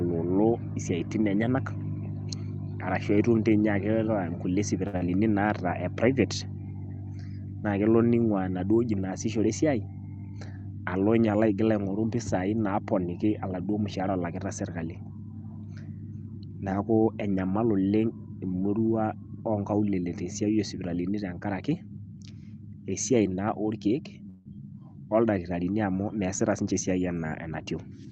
aloolo isiaitin enyanak, arashu aitum tinye akeeta nkulie sipitalini naata e private, na kelo ning'ua enaduo oji naasishore esiai, alo nye aigil aing'oru mpisai naponiki aladuo mushaara alakita sirkali. Neeku enyamal oleng emurua onkaulele tesiai osipitalini tenkaraki, esiai naa orkeek, oldakitarini amu meesita sinche esiai enaa enatiu.